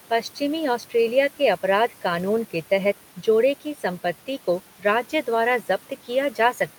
पश्चिमी ऑस्ट्रेलिया के अपराध कानून के तहत जोड़े की संपत्ति को राज्य द्वारा जब्त किया जा सकता